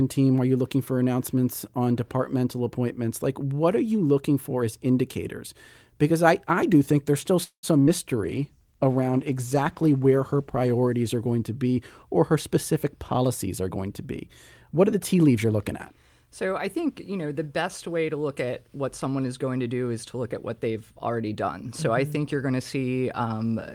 team? Are you looking for announcements on departmental appointments? Like, what are you looking for as indicators? Because I, I do think there's still some mystery around exactly where her priorities are going to be or her specific policies are going to be. What are the tea leaves you're looking at? So I think, you know, the best way to look at what someone is going to do is to look at what they've already done. So mm-hmm. I think you're going to see um,